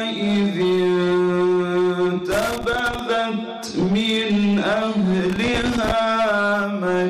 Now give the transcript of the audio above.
إذ انتبذت من أهلها